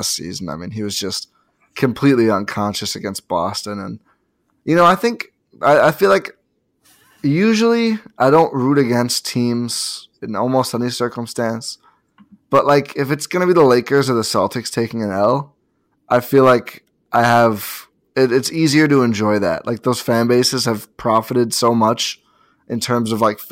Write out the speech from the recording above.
season. I mean, he was just completely unconscious against Boston, and you know, I think I, I feel like usually I don't root against teams in almost any circumstance, but like if it's gonna be the Lakers or the Celtics taking an L, I feel like I have it, it's easier to enjoy that. Like those fan bases have profited so much in terms of like